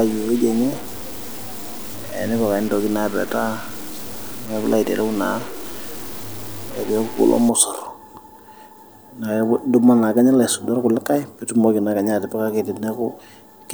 aiyiu ewueji enye eh nepikakini intokitin napetaa ajo piilo aitereu naa, ore peeku kulo mosor . Neaku idumu enaake nilo aisudoo irkulikae , pitumoki naa kenya atipikaki teneaku